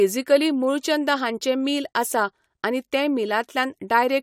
basically Mulchand हांचें mill आसा आनी तें मिलांतल्यान डायरेक्ट